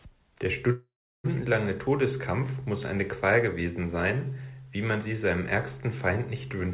Der stundenlange Todeskampf muss eine Qual gewesen sein, wie man sie seinem ärgsten Feind nicht